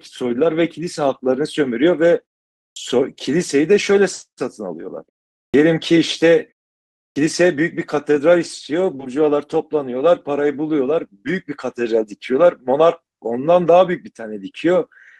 soylular ve kilise haklarını sömürüyor ve so- kiliseyi de şöyle satın alıyorlar. Diyelim ki işte Kilise büyük bir katedral istiyor. Burjuvalar toplanıyorlar, parayı buluyorlar. Büyük bir katedral dikiyorlar. Monark ondan daha büyük bir tane dikiyor.